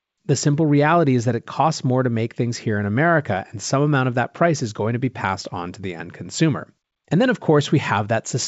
The simple reality is that it costs more to make things here in America, and some amount of that price is going to be passed on to the end consumer. And then, of course, we have that